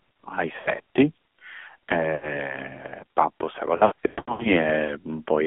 a i setti pappu sa collazioi e poi